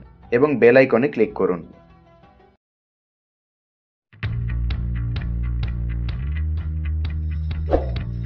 এবং বেল আইকনে ক্লিক করুন